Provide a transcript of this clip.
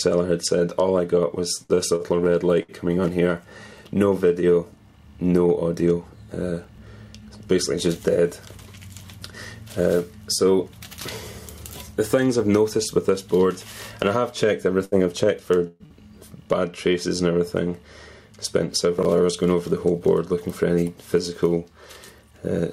seller had said, all I got was this little red light coming on here. No video, no audio. Uh, basically, it's just dead. Uh, so the things I've noticed with this board, and I have checked everything. I've checked for bad traces and everything. Spent several hours going over the whole board looking for any physical uh,